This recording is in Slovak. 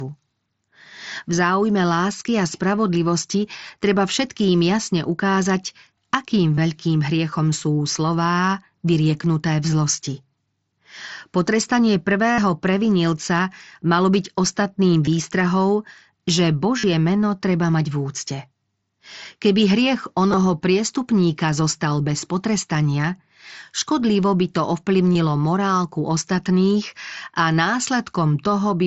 V záujme lásky a spravodlivosti treba všetkým jasne ukázať, akým veľkým hriechom sú slová vyrieknuté v zlosti. Potrestanie prvého previnilca malo byť ostatným výstrahou, že Božie meno treba mať v úcte. Keby hriech onoho priestupníka zostal bez potrestania, škodlivo by to ovplyvnilo morálku ostatných a následkom toho by